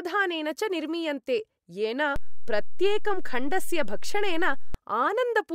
अवधानेन च निर्मीयन्ते, येन प्रत्येकं खण्डस्य भक्षणेन आनन्दपूर्णः